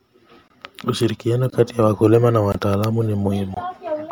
Ushirikiano kati ya wakulima na wataalamu ni muhimu.